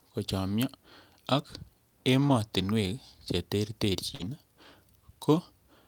kochomyo ak emotinwek che terterjin ii ko